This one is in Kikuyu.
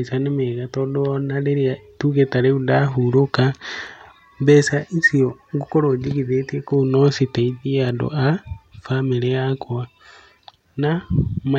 maica nĩ mĩega tondũ ona rĩrĩa tuge tarĩu ndahurũka, mbeca icio ngũkorwo njigithĩtie kũu no citeithie andũ a bamĩrĩ yakwa na